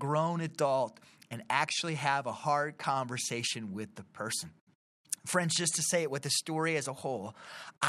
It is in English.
grown adult and actually have a hard conversation with the person. Friends, just to say it with the story as a whole,